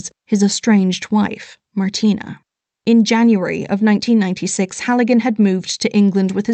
his estranged wife, Martina. In January of 1996, Halligan had moved to England with